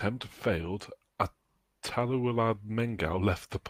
attempt failed Ataullah Mengal left the